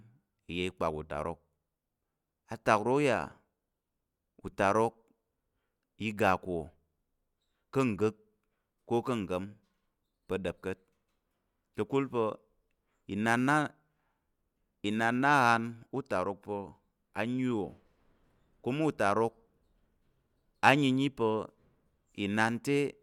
yà kpak utarok. Atak ro ya utarok i ga ko ka̱ ngək ko ká̱ nga̱m pa̱ ɗəp ka̱t, ka̱kul pa̱ inan na aghan utarok pa̱ a yi wò kuma utarok ayiyi pa̱ inan te